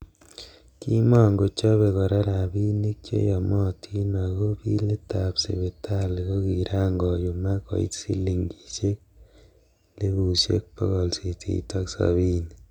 Kimon kochobe kora rabinik che yomotin ago bilitab sipital ko kiran koyumak koik silingisiek elfusiek bogol sisit ak sabini.